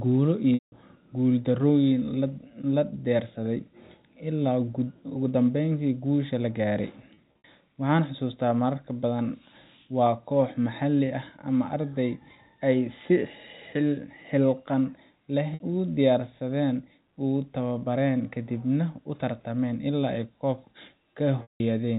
guulo iyo guuldarrooyin la dersay, ilaa ugu dambayn guusha la gaaray. Waxaan xasuustaa marar badan oo kooxo maxalli ah ama arday ah ay si is xilqaan leh u diyaariyeen, u tababareen, kadibna u tartameen ilaa ay koob la hoydeen.